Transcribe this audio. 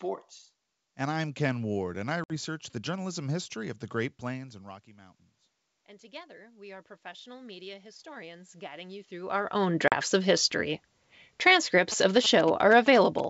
sports. And I'm Ken Ward, and I research the journalism history of the Great Plains and Rocky Mountains. And together, we are professional media historians guiding you through our own drafts of history. Transcripts of the show are available